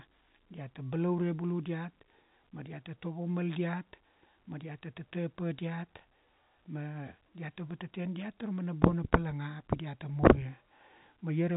diata balaure bulu diat, ma diata tovo mal diat, ma diata tata pa diat, ma, diata vateten diat tara mana bona palanga pi diata muria. Ma ia ra